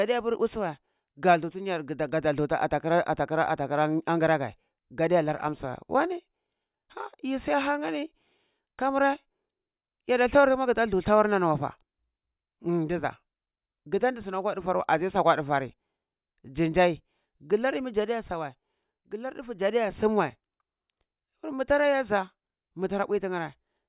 gadiya ha apir useh wa ga tho tini weh ata kara ata kara angarageh ga aiya nar asmah wani yi ha siya har ni kamireh yada thlawar tineh ana gata thlur thlawar na ni wah fah diza gata gata ndi sunam akwa dufar weh asheh su akwa dufer ri za ndzai ka lar yeni ndza diye sa weh ga lar daveh zi diya sumweh meh tara eh dza meh tara mbwi tihereh